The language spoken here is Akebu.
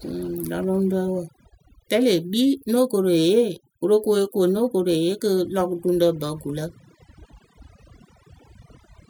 Ǝŋ lɔnuŋrǝ wǝǝ rɛ lee kpii nóo koru eyee Worokoe ko nóo koru eyee kɨ lɔnuŋrǝ bǝ kuŋ lǝ.